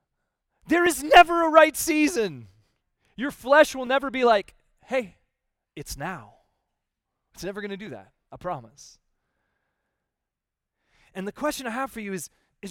There is never a right season. Your flesh will never be like, "Hey, it's now." It's never going to do that. I promise. And the question I have for you is, is